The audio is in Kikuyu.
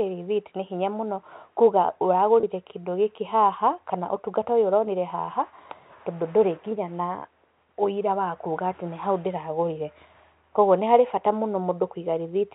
rĩthiti nĩ hinya mũno kuuga ũtungata ũyũ ũronire haha na ndũrĩ nginya na ũira wa kuga atĩ nĩ hau ndĩragũrire. Kwoguo nĩ harĩ bata mũno mũndũ kũiga rĩthiti